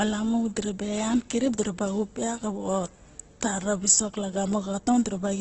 malamu diraba eyan kirip xup yak moxo tara visok lagamo xataun